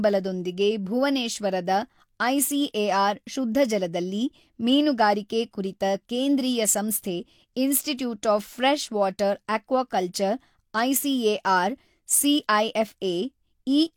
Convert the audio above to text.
ಬೆಂಬಲದೊಂದಿಗೆ ಭುವನೇಶ್ವರದ ಐಸಿಎಆರ್ ಶುದ್ಧಜಲದಲ್ಲಿ ಮೀನುಗಾರಿಕೆ ಕುರಿತ ಕೇಂದ್ರೀಯ ಸಂಸ್ಥೆ institute of fresh water aquaculture ICAR CIFA ಈ